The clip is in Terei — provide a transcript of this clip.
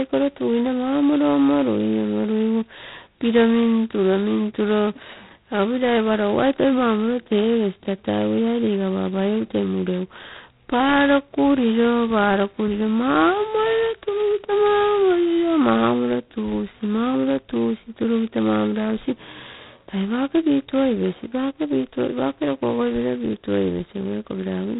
eikoro tuina mau moro omorui, omoruigu piro minturo, minturo apui lai lopa lougai toi mau morila tegesi tata, egu iai liga papai tee mureugupaiokurilo, palokurilo, paiokurilo mau morilo turilo, mau morilo tusi mau morilo tusi turugito apusi lai paka pituoipesi, pake pituoipes, paka rokogoipesilo pitusi egu eie kopiro apui.